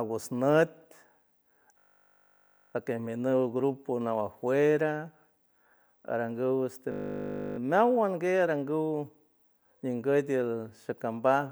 nabosnat atienmene grupo de anga fuera arangu este meawuand gue arangu ñengueyke shacambaj